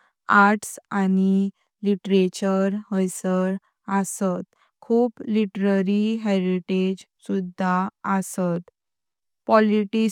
आर्ट्स आनि लिटरचर हायसार आसा। खुपा लिटरेरी हेरिटेज आसा।